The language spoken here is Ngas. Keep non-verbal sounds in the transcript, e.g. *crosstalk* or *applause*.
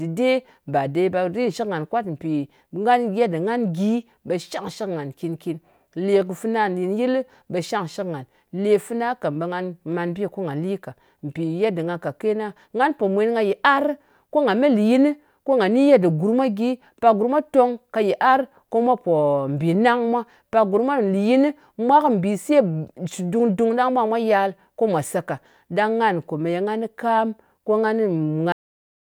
dɨɗe ba de ba. Rit nshɨk ngan kwat mpì yeda ngan gyi, ɓe shangnshɨk nkin-kin. Lè fɨna nɗin yɨl, ɓe shangshɨk ngàn. Lè fɨna kàm ɓe ngà man bi ko nga li ka. Mpi yedda nga ka kena. Nga pò mwen ka yɨar, ko nga me lɨying ko nga ni yedda gurm mwa gyi. Pak gurm mwa tong ka yɨar, ko mwa pò mbì nang mwa. Pak gurm mwa lɨ yinɨ. Mwa kɨ mbise dung-dung ɗang mwa *hesitation* ɓe mwa yal ko mwa se ka. Ɗang ngan ye ngan kɨ kam, ko *hesitation* nga